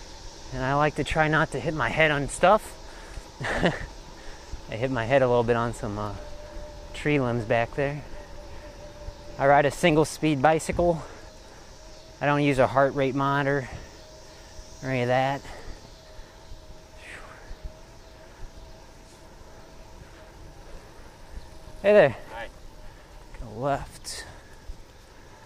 And I like to try not to hit my head on stuff. I hit my head a little bit on some uh, tree limbs back there. I ride a single speed bicycle. I don't use a heart rate monitor or any of that. Hey there. Hi. Go left.